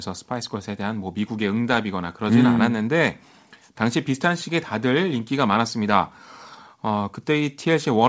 그래서 스파이스 걸스에 대한 뭐 미국의 응답이거나 그러지는 음. 않았는데 당시 비슷한 시기에 다들 인기가 많았습니다. 어, 그때 이 t l c 워터